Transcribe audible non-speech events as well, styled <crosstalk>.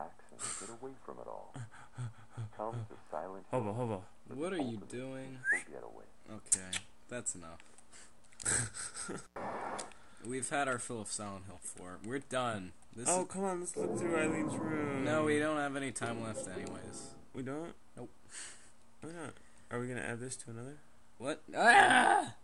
and get away from it all. Come to Silent Hill. hold on. What are you doing? Okay, that's enough. <laughs> We've had our fill of Silent Hill 4. We're done. This oh, come on, let's look through Eileen's room. No, we don't have any time left anyways. We don't? Nope. Why not? Are we going to add this to another? What? Ah!